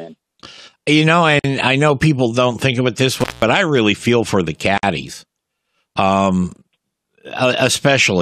You know, and I know people don't think of it this I really feel for the caddies, um, especially